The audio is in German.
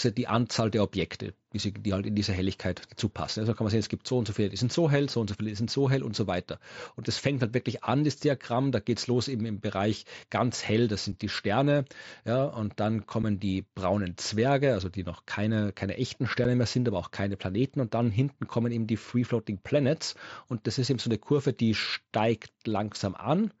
die Anzahl der Objekte, wie sie, die halt in dieser Helligkeit dazu passen. Also kann man sehen, es gibt so und so viele, die sind so hell, so und so viele, die sind so hell und so weiter. Und das fängt halt wirklich an, das Diagramm, da geht's los eben im Bereich ganz hell, das sind die Sterne, ja, und dann kommen die braunen Zwerge, also die noch keine, keine echten Sterne mehr sind, aber auch keine Planeten und dann hinten kommen eben die Free Floating Planets und das ist eben so eine Kurve, die steigt langsam an